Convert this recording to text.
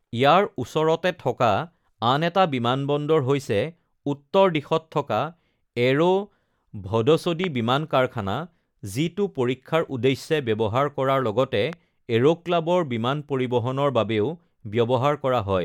ইয়াৰ ওচৰতে থকা আন এটা বিমানবন্দৰ হৈছে উত্তৰ দিশত থকা এৰো ভ’ড’চ’ডী বিমান কাৰখানা, যিটো পৰীক্ষাৰ উদ্দেশ্যে ব্যৱহাৰ কৰাৰ লগতে এৰোক্লাবৰ বিমান পৰিবহণৰ বাবেও ব্যৱহাৰ কৰা হয়।